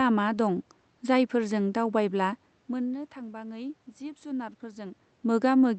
लामा दं, जायफोरजों दावबायब्ला मोननो थांबाङै जिब जुनारफोरजों मोगा मोगि